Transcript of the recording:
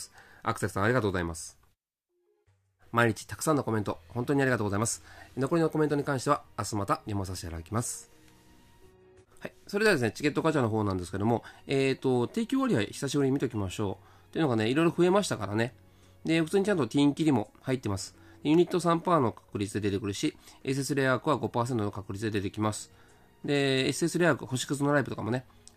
す。アクセルさんありがとうございます。毎日たくさんのコメント、本当にありがとうございます。残りのコメントに関しては、明日また読まさせていただきます。はい、それではですね、チケットガチャの方なんですけども、えっ、ー、と、提供割合久しぶりに見ときましょう。というのがね、いろいろ増えましたからね。で、普通にちゃんとティーン切りも入ってます。ユニット3%の確率で出てくるし、SS レアークは5%の確率で出てきます。で、SS レアーク、星屑のライブとかもね、